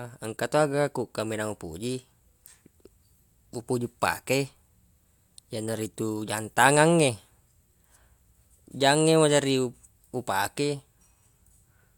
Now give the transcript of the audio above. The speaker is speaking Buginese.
engka to agagakku kaminang upoji upoji pakei yanaritu jang tangangnge jangnge maderri upake